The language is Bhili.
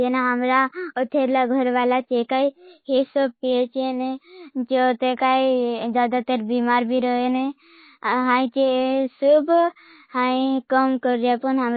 न। हमरा अथेरला घरवाला चेकाई। ये सब पीजे न। जो अथे काई ज़्यादा तर बीमार भी रहे न। हाई चे सुब, हाई कम कर रहे पण। हमरे